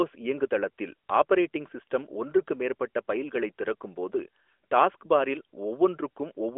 இயங்குதளத்தில் operating system ஒன்றுக்கு மேற்பட்ட பைல்களைத் திறக்கும் போது டாஸ்க் பாரில் ஒவ்வொன்றுக்கும்